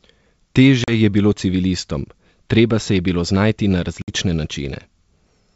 Težje je bilo civilistom: "Treba se je bilo znajti na različne načine.